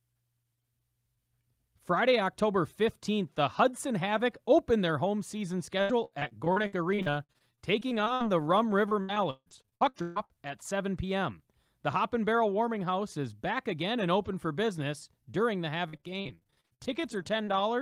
Friday, October 15th, the Hudson Havoc open their home season schedule at Gornick Arena, taking on the Rum River Mallards. Puck drop at 7 p.m. The Hop and Barrel Warming House is back again and open for business during the Havoc game. Tickets are $10.